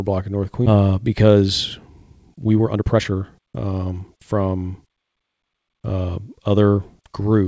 block of North Queen uh, because we were under pressure um, from uh, other groups